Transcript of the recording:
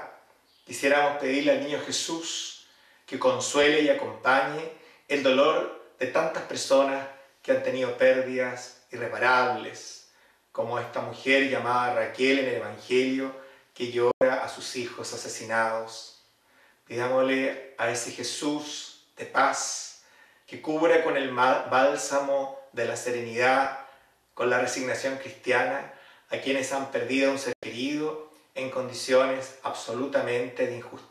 quisiéramos pedirle al niño Jesús que consuele y acompañe el dolor de tantas personas que han tenido pérdidas irreparables, como esta mujer llamada Raquel en el Evangelio, que llora a sus hijos asesinados. Pidámosle a ese Jesús de paz que cubra con el bálsamo de la serenidad, con la resignación cristiana, a quienes han perdido a un ser querido en condiciones absolutamente de